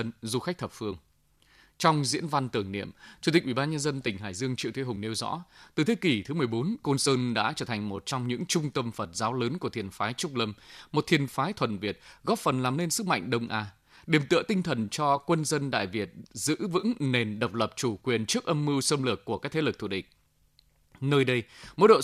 du khách thập phương. Trong diễn văn tưởng niệm, Chủ tịch Ủy ban nhân dân tỉnh Hải Dương Triệu Thế Hùng nêu rõ, từ thế kỷ thứ 14, Côn Sơn đã trở thành một trong những trung tâm Phật giáo lớn của thiền phái Trúc Lâm, một thiền phái thuần Việt, góp phần làm nên sức mạnh Đông A, điểm tựa tinh thần cho quân dân Đại Việt giữ vững nền độc lập chủ quyền trước âm mưu xâm lược của các thế lực thù địch. Nơi đây, mỗi độ